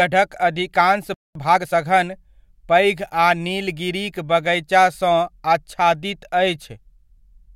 अधिकांश भाग सघन, पैघ आ नीलगिरीक बगैचासँ आच्छादित अछि।